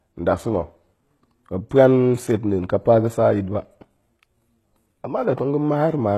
nɗasa̱na, muop puan set nɗin maar ƙapa ga̱ saa yit ba, ama la tong ga̱ maar-maar